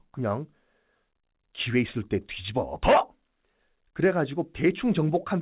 그냥 기회 있을 때 뒤집어 엎어! 그래가지고 대충 정복한